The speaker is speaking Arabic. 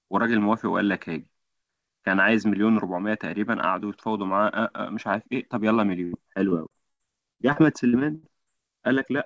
وراجل موافق وقال لك هاجي كان عايز مليون و400 تقريبا قعدوا يتفاوضوا معاه أه أه مش عارف ايه طب يلا مليون حلو قوي جه احمد سليمان قال لك